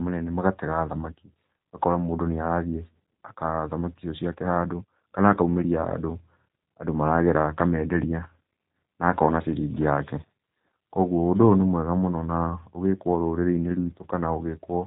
manene magatega thamaki, ũgakora mũndũ nĩ arathiĩ akaara thamaki icio ciake handũ kana akaumĩria handũ andũ maragera akamenderia na akona ciringi yake. Koguo ũndũ ũyũ nĩ mwega mũno na ũgĩkwo rũrĩrĩ-inĩ rwĩtũ kana ũgĩkwo